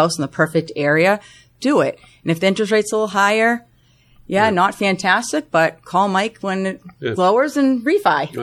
house in the perfect area, do it. And if the interest rate's a little higher, yeah, not fantastic, but call Mike when it yeah. lowers and refi. Right. You